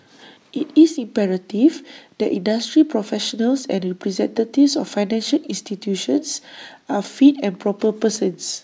IT is imperative that industry professionals and representatives of financial institutions are fit and proper persons